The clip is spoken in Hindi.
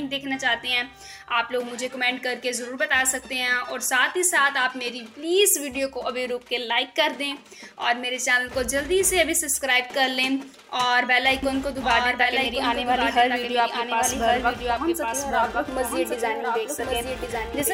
देखना चाहते हैं आप लोग मुझे कमेंट करके ज़रूर बता सकते हैं और साथ ही साथ आप मेरी प्लीज़ वीडियो को अभी रुक के लाइक कर दें और मेरे चैनल को जल्दी से अभी सब्सक्राइब कर लें और बेल आइकन को दबा दें ताकि मेरी आने वाली हर वीडियो आपके पास बर वक्त पहुंच सके और आप लोग मज़ीद डिज़ाइनिंग देख सकें जैसे